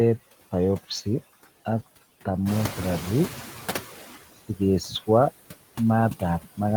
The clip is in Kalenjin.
biopsy ak thermography sigeswa mat ap